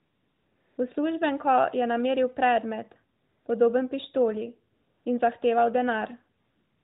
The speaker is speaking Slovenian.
V uslužbenko je nameril predmet, podoben pištoli, in zahteval denar.